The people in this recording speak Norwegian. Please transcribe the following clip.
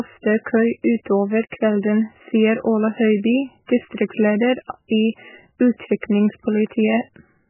ofte kø utover kvelden, sier Ole Høiby, distriktsleder i utrykningspolitiet.